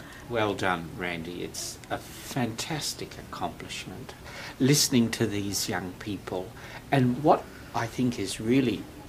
Well done, Randi. It's a fantastic accomplishment listening to these young people. And what I think is really